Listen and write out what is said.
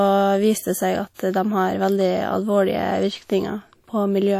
viser det seg at dem har veldig alvorlige virkninger på miljøet.